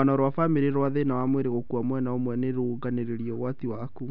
Rũgano rwa bamĩrĩ rwa thĩna wa mwĩrĩ gũkua mwena ũmwe nũruongagĩrĩra ũgwati waku